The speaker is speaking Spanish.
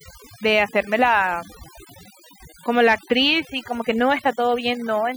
de hacerme la, como la actriz y como que no está todo bien, no.